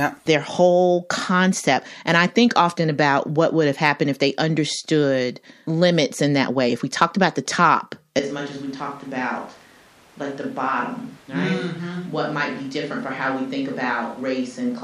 Their whole concept. And I think often about what would have happened if they understood limits in that way. If we talked about the top as much as we talked about like the bottom, right? Mm-hmm. What might be different for how we think about race and